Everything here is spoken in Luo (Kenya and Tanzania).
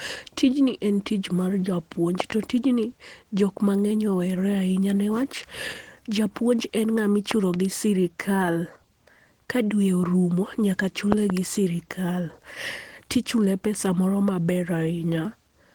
tijni en tich mar japuonj. To tijni ji mang'eny ohere ainya niwach japuonj en ng'at mi ichulo gi sirkal, ka dwe orumo nyaka chule gi sirkal ti ichule pesa moro ma ber ainya.